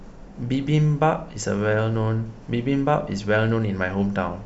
Bibimbap is a well known Bibimbap is well known in my hometown